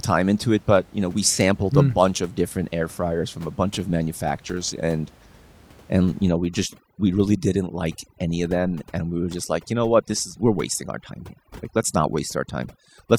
time into it, but you know, we sampled mm. a bunch of different air fryers from a bunch of manufacturers and and you know, we just we really didn't like any of them and we were just like, you know what, this is we're wasting our time here. Like let's not waste our time. Let's